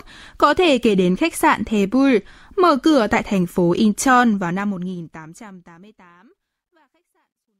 có thể kể đến khách sạn Daebul, mở cửa tại thành phố Incheon vào năm 1888 và khách sạn